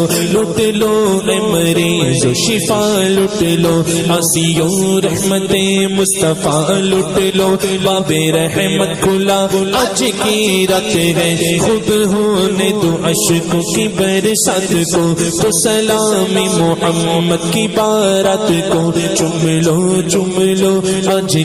लुट लो मरीज शिफा लुट लो हसीयो रहमत मुस्तफ़ा लुट लो बाबे रहमत खुला अज की रत है खुद होने दो अशक की सत को तो सलामी मोहम्मद की बारात को चुम लो चुम लो अज